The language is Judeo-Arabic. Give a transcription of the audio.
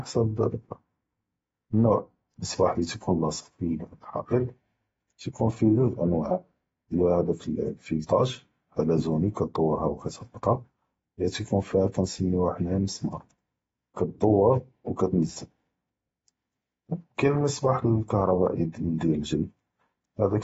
חסאב אלנוא’, אלמצבאח לי תיכון לאס’ק פ אלח’יט ככתכון פיה זוג אנוא’, ידה’ק אלוולטאז’ עלא זוני כדורה ו כתהבטה, כיקטון פיה כנסמיו חנא אלמסמר כדור ו כתנזל, ו כאין אלמצבאח אלקטרוני דיאל אלג’לד, הד’אק